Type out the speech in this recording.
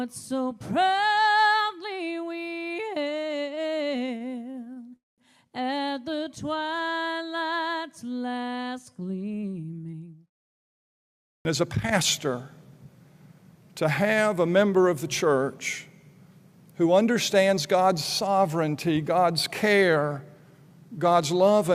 twilight's last gleaming. As a pastor, to have a member of the church who understands God's sovereignty, God's care, God's love